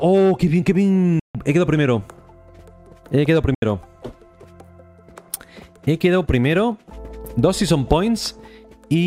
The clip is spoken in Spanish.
¡Oh, qué bien, qué bien! He quedado primero. He quedado primero. He quedado primero. Dos season points.